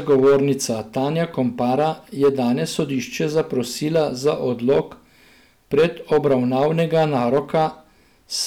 zagovornica Tanja Kompara je danes sodišče zaprosila za odlog predobravnavnega naroka,